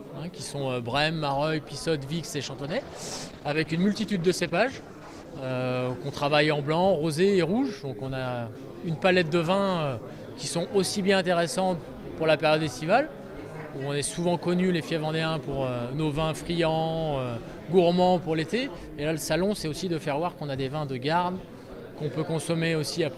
hein, qui sont euh, Brême, Mareuil, Pissotte, Vix et Chantonnay, avec une multitude de cépages. Euh, qu'on travaille en blanc, rosé et rouge. Donc on a une palette de vins euh, qui sont aussi bien intéressantes pour la période estivale, où on est souvent connu les fièvres pour euh, nos vins friands, gourmands pour l'été. Et là le salon c'est aussi de faire voir qu'on a des vins de garde, qu'on peut consommer aussi